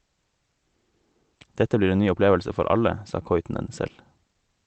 Dette blir en ny opplevelse for alle, sa Kuitunen selv.